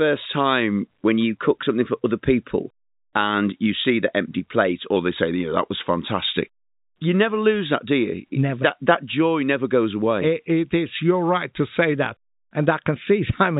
first time when you cook something for other people and you see the empty plate or they say, you know, that was fantastic. You never lose that, do you? Never. That, that joy never goes away. It, it is. You're right to say that. And I can see, Simon,